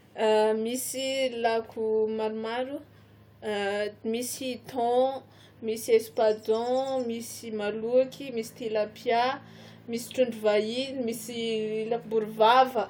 Misy lako maromaro: misy thon, misy espadon, misy maloky, misy tilapia, misy trondro vahiny, misy lako bory vava,